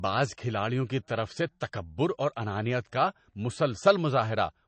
بعض کھلاڑیوں کی طرف سے تکبر اور انانیت کا مسلسل مظاہرہ